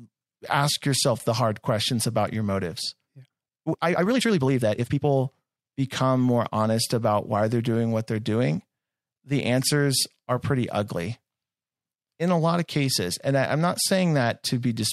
ask yourself the hard questions about your motives. Yeah. I, I really truly believe that if people become more honest about why they're doing what they're doing, the answers are pretty ugly in a lot of cases. And I, am not saying that to be